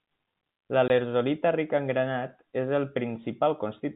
La lherzolita rica en granat és el principal constituent